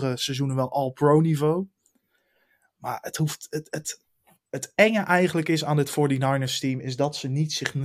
seizoenen wel all-pro niveau. Maar het hoeft, het, het, het enge eigenlijk is aan dit 49ers team, is dat ze niet